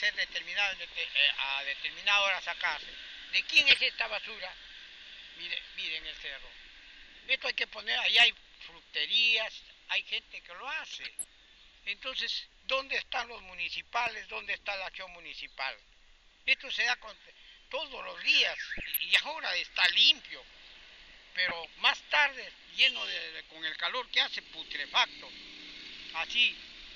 ser determinada eh, a determinada hora sacarse. ¿De quién es esta basura? miren el cerro. Esto hay que poner, ahí hay fruterías, hay gente que lo hace entonces, ¿dónde están los municipales? ¿Dónde está la acción municipal? Esto se da todos los días y ahora está limpio, pero más tarde, lleno de, con el calor que hace, putrefacto. Así,